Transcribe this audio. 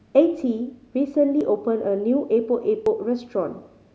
Attie recently opened a new Epok Epok restaurant